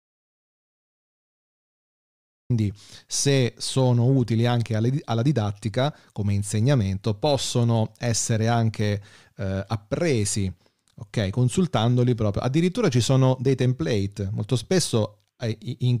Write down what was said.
inserire Quindi se sono utili anche alla didattica come insegnamento, possono essere anche eh, appresi, ok, consultandoli proprio. Addirittura ci sono dei template, molto spesso eh, in